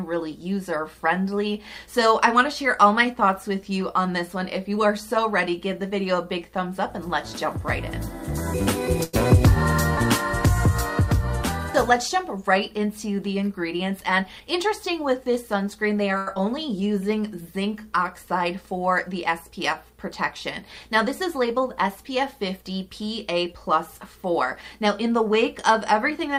really user friendly? So I want to share all my thoughts with you on this one. If you are so ready, give the video a big thumbs up and let's jump right in. So let's jump right into the ingredients and interesting with this sunscreen they are only using zinc oxide for the SPF protection. Now this is labeled SPF 50 PA plus 4. Now in the wake of everything that